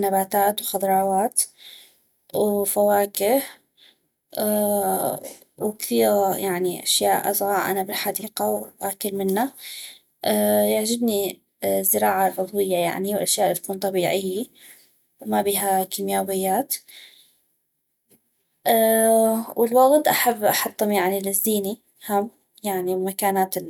نباتات وخضروات وفواكه وكثيغ يعني أشياء ازغع انا بالحديقة واكل منا يعجبني الزراعة العضوية يعني والأشياء الي تكون طبيعي وما بيها كيمياويات والوغد احب احطم يعني للزيني هم يعني بالمكانات